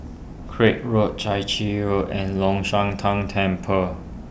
Craig Road Chai Chee Road and Long Shan Tang Temple